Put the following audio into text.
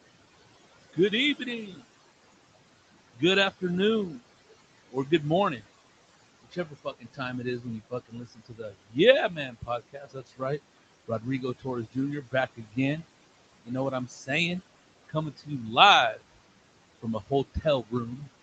good evening, good afternoon, or good morning, whichever fucking time it is when you fucking listen to the Yeah Man podcast. That's right. Rodrigo Torres Jr. back again. You know what I'm saying? Coming to you live from a hotel room.